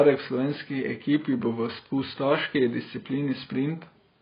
v slovenski ekipi bo v spustaški disciplini sprint.